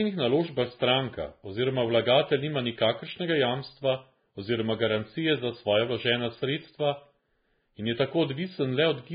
naložbah stranka oziroma vlagatelj nima nikakršnega jamstva oziroma garancije za svoja vložena sredstva in je tako odvisen le od